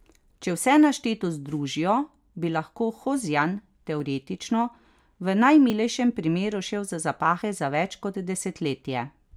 Če vse našteto združijo, bi lahko Hozjan, teoretično, v najmilejšem primeru šel za zapahe za več kot desetletje.